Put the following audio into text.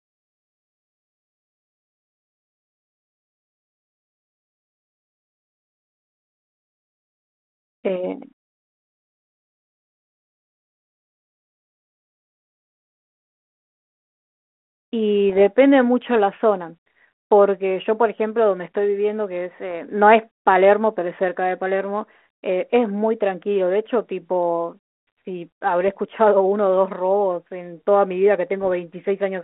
Eh, Y depende mucho la zona, porque yo, por ejemplo, donde estoy viviendo, que es, eh, no es Palermo, pero es cerca de Palermo, eh, es muy tranquilo. De hecho, tipo, si habré escuchado uno o dos robos en toda mi vida, que tengo 26 años